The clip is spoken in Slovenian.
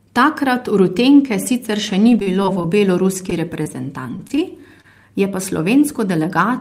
Takrat Rutenke sicer še ni bilo v beloruski reprezentanci, je pa slovensko delegacijo